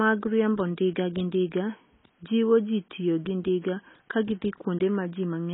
mag riembo ndiga gi ndiga jiwo ji tiyo gi ndiga ka gidhi kuonde ma ji mang'eny